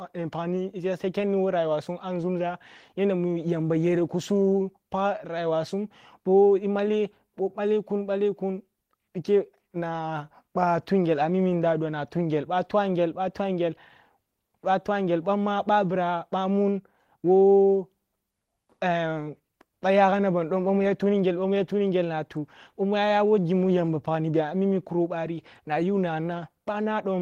pagni sa kenni wo rayuwa sum a nȝumȝa, yinda mu yamba ku su pag rayuwa sum ъo e’male ъo bale kun ъle kun pike na ъ tunghel a mimi nda adua, na tunngel ъamma babira ъamun wo ъa yaghana ban, dom bamu ya tuh ningel na tuh ъamuayawo gimu yamba pag ni biya a mini kuro bari na ayu na nah ba’ana dom